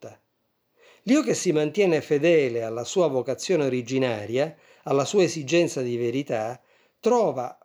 L'io che si mantiene fedele alla sua vocazione originaria, alla sua esigenza di verità, trova